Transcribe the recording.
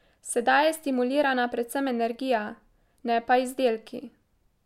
Sedaj je stimulirana predvsem energija, ne pa izdelki.